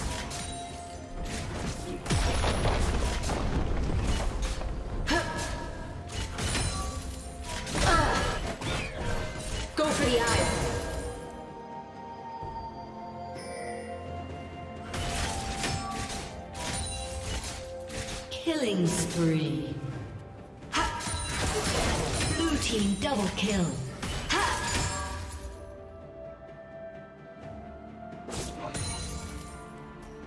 spree. Blue team double kill. Ha!